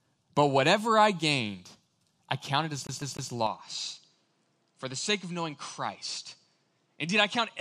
But whatever I gained, I counted as loss for the sake of knowing Christ. Indeed, I count everything